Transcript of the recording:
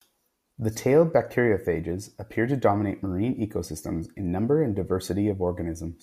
The tailed bacteriophages appear to dominate marine ecosystems in number and diversity of organisms.